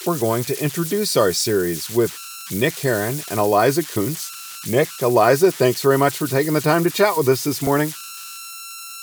we're going to introduce our series with Nick Herrin, and Eliza Kuntz. Nick, Eliza, thanks very much for taking the time to chat with us this morning.